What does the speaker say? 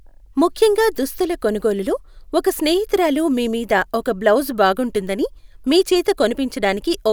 ముఖ్యంగా దుస్తుల కొనుగోలులో, ఒక స్నేహితురాలు మీ మీద ఓక బ్లౌజు బాగుంటుందని మీ చేత కొనిపించడానికి